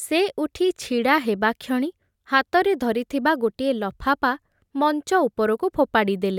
ସେ ଉଠି ଛିଡ଼ା ହେବାକ୍ଷଣି, ହାତରେ ଧରିଥିବା ଗୋଟିଏ ଲଫାପା, ମଞ୍ଚ ଉପରକୁ ଫୋପାଡ଼ି ଦେଲେ ।